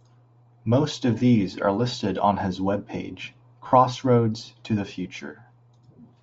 Most of these are listed on his webpage, "Crossroads to the future".